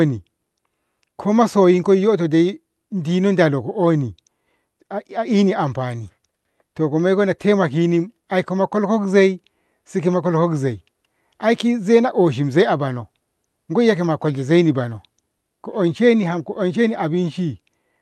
ooni ko masoyinkoi yoto dai diino dalo ko ooni a- ai eeni amfani to komoiko na taimakini ai ko moiko kolkoi zai sima kolkoi zai, ai ki zena oshin zai a bono koiya kolshe zaini bono ko onsheni ham ko onsheni abinshi